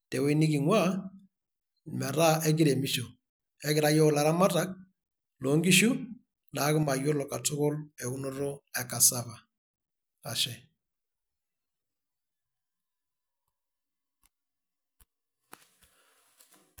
tewueji niking'ua metaa ekiremisho, ekira yiok ilaramatak loonkishu, neeku mayiolo katukul eunoto e Cassava. Ashe.